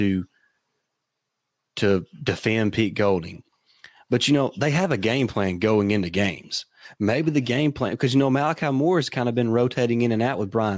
to to defend Pete Golding, but you know they have a game plan going into games. Maybe the game plan because you know Malachi Moore has kind of been rotating in and out with Brian